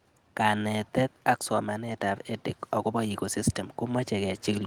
Kanetet ak somanet ab EdTech akopo Ecosystem komache kichig'ile komie